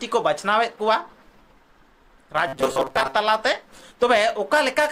T को को राज्य सरकार तलाते तब